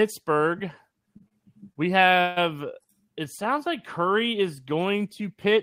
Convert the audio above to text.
Pittsburgh. We have it sounds like Curry is going to pitch.